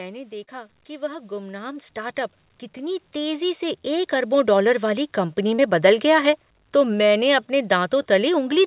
मैंने देखा कि वह ग़ुमनाम स्टार्टअप कितनी तेजी से एक अरबों डॉलर वाली कंपनी में बदल गया है तो मैंने अपने दाँतों तले ऊँगली